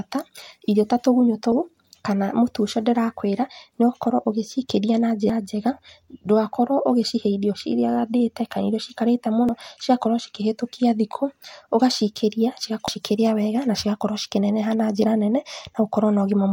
bata irio ta tũgunyũ tũu kana mũtu ũcio ndĩrakwĩra nokorwo ũgĩcikĩria na njĩra njega, ndũgakorwo ũgĩcihe irio ciragandĩte kana irio ciikarĩte mũno cigakorwo cikĩhĩtũkia thikũ, ugacikĩria cigakorwo cikĩrĩa wega na cigakorwo cikĩneneha na njĩra nene nagũkorwo na ũgima